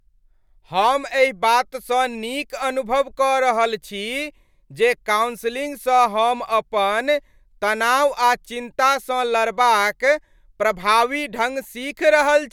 हम एहि बातसँ नीक अनुभव कऽ रहल छी जे कॉउन्सलिंगसँ हम अपन तनाव आ चिन्ता सँ लड़बाक प्रभावी ढंग सीखि रहल